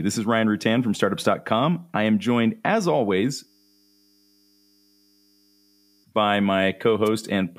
This is Ryan Rutan from startups.com. I am joined, as always, by my co host and